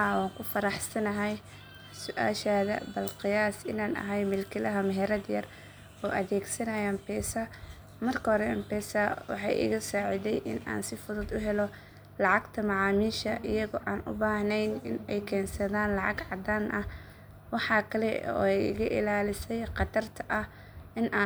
waan ku faraxsanahay su'aashaada. Bal qiyaas inaan ahay milkiilaha meherad yar oo adeegsanaya mpesa. Marka hore mpesa waxay iga saaciday in aan si fudud u helo lacagta macaamiisha iyaga oo aan u baahnayn in ay keensadaan lacag caddaan ah. Waxa kale oo ay iga ilaalisay khatarta ah in aan